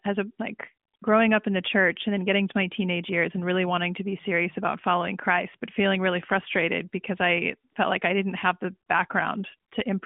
as a like growing up in the church and then getting to my teenage years and really wanting to be serious about following Christ, but feeling really frustrated because I felt like I didn't have the background to